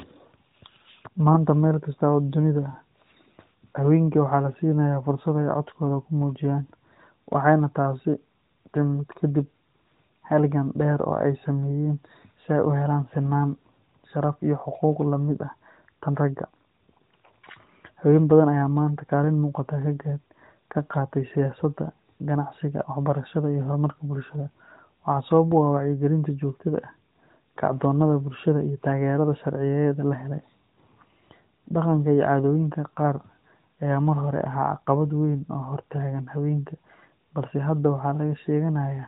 Maanta meel kasta oo dunida haweenka waxaa la siinayaa fursad ay codkooda ku muujiyaan, waxayna taasi timid kaddib halgan dheer oo ay sameeyeen si ay u helaan sinaan, sharaf, iyo xuquuq la mid ah tan ragga. Haween badan ayaa maanta kaalin muuqata ka qaatay siyaasadda, ganacsiga, waxbarashada, iyo horumarka bulshada, waxaana sabab u ah wacyigelinta joogtada ah, kacdoonnada bulshada, iyo taageerada sharciyeed ee la helay. Dhaqanka iyo caadooyinka qaar ayaa mar hore ahaa caqabad weyn oo hor taagnaa haweenka, balse hadda waxaa laga shaqeynayaa